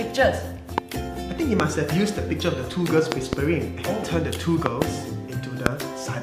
pictures? I think he must have used the picture of the two girls whispering and oh. turned the two girls into the cyber